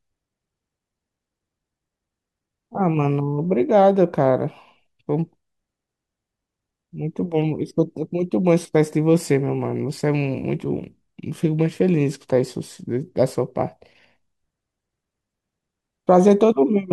Ah, mano, obrigado, cara. Foi Muito bom, escutar- muito bom escutar isso de você, meu mano. Você é um- muito. eu Fico muito feliz de escutar isso de- da sua parte. Prazer é todo meu, meu